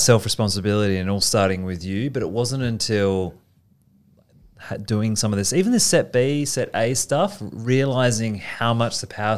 self responsibility and all starting with you, but it wasn't until doing some of this, even this set B, set A stuff, realizing how much the power